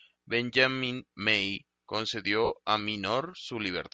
Benjamin May concedió a Minor su libertad.